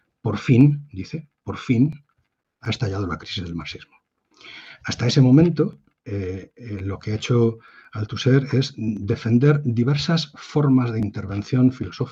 por fin, dice, por fin ha estallado la crisis del marxismo. Hasta ese momento, eh, eh, lo que ha hecho Althusser es defender diversas formas de intervención filosófica